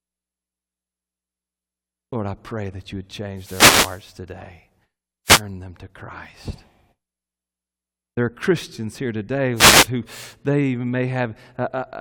Lord, I pray that you would change their hearts today, turn them to Christ. There are Christians here today, Lord, who they may have a,